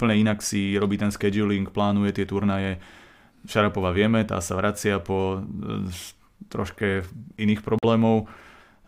úplne inak si robí ten scheduling, plánuje tie turnaje. Šarapova vieme, tá sa vracia po e, troške iných problémov.